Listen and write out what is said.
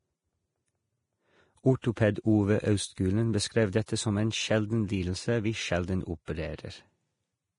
Ortoped Ove Austgulen beskrev dette som en "sjelden lidelse vi sjelden opererer".